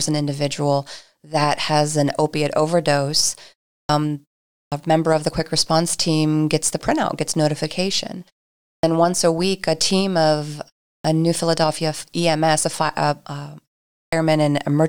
an individual that has an opiate overdose, um, a member of the quick response team gets the printout, gets notification. then once a week, a team of um, a New Philadelphia EMS, a, fi- a, a fireman and